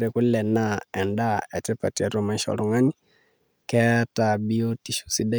kule naa endaa etipat tiatua maisha oltung'ani keeta biotisho sidai